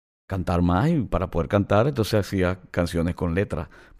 quería cantar más y para poder cantar entonces hacía canciones con letras,